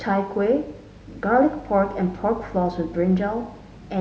Chai Kueh Garlic Pork and Pork Floss with brinjal